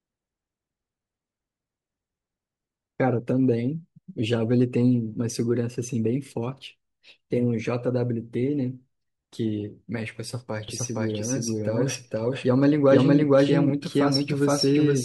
Cara, também, o Java ele tem uma segurança assim bem forte. tem um JWT, né, que mexe com essa parte de segurança e tal. E é uma linguagem que é muito fácil de você